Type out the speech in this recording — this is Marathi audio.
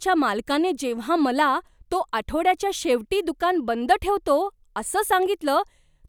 मालकाने जेव्हा मला, तो आठवड्याच्या शेवटी दुकान बंद ठेवतो असं सांगितलं,